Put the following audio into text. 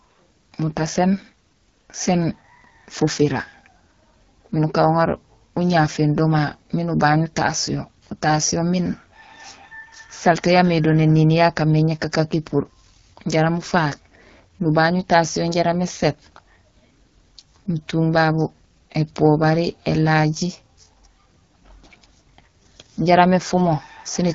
mutaséén sén fufira miin nak uŋaar uñaféén do ma miin utaas yo, utaas yo miin salté yaamé do néniin ya kaamé ñakakaak épuur, jaraam ufaak nubaaŋ utaas yo jaraam éséét, nutung babu épobari, élaji jaraam éfumo, sén